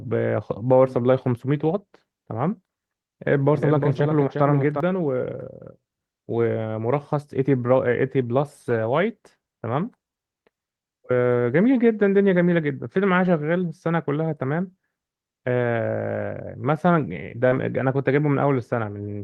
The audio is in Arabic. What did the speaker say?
بخ- باور سبلاي 500 واط تمام الباور سبلاي كان شكله محترم جدا و... ومرخص 80 برا... 80 بلس وايت تمام آه، جميل جدا دنيا جميلة جدا الفيلم معاه شغال السنة كلها تمام آه مثلا ده أنا كنت أجيبه من أول السنة من